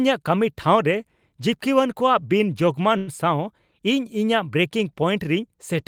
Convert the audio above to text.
ᱤᱧᱟᱹᱜ ᱠᱟᱹᱢᱤ ᱴᱷᱟᱶ ᱨᱮ ᱡᱤᱯᱠᱟᱹᱣᱟᱱ ᱠᱚᱣᱟᱜ ᱵᱤᱱᱼᱡᱳᱜᱽᱢᱟᱱ ᱥᱟᱶ ᱤᱧ ᱤᱧᱟᱹᱜ ᱵᱨᱮᱠᱤᱝ ᱯᱚᱭᱮᱱᱴ ᱨᱤᱧ ᱥᱮᱴᱮᱨᱚᱜ